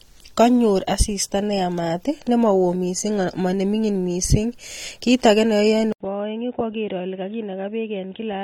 kanyor asista neyamat, kakinaa beek en kila